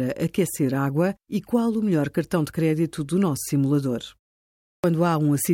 aquecer água e qual o melhor cartão de crédito do nosso simulador. Quando há um